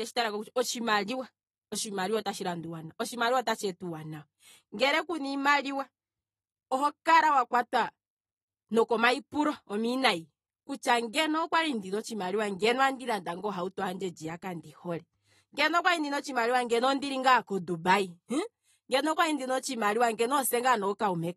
tshi talako kutya otshimaliwa ota tshi landa uuwanawa. otshimaliwa otatshi eta uuwanawa. ngele kuna iinaliwa, oho kala wa kwatwa noko mayipulo ominayi, kutya ngeno okwali ndina otshimaliwa ngeno andi landa ngaa ohauto handje ndjiyaka ndi hole, ngeno okwali ndina otshimaliwa ngeno ondili ngaa kodubai hmmh, ngeno okwali ndina otshimaliwa ngeno ose ngaa nookuume